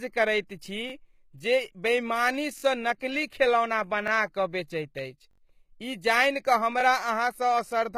करैत छी जे बेईमानीसँ नकली खेलौना बना कऽ बेचैत अछि, ई जानि कऽ हमरा अहाँसँ असरधा